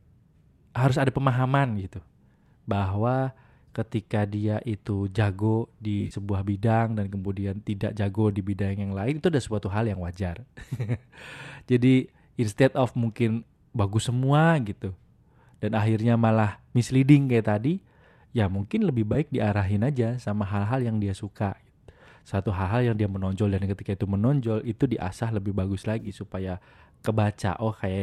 harus ada pemahaman gitu bahwa ketika dia itu jago di sebuah bidang dan kemudian tidak jago di bidang yang lain itu ada suatu hal yang wajar. Jadi instead of mungkin bagus semua gitu dan akhirnya malah misleading kayak tadi, ya mungkin lebih baik diarahin aja sama hal-hal yang dia suka. Satu hal-hal yang dia menonjol dan ketika itu menonjol itu diasah lebih bagus lagi supaya kebaca oh kayaknya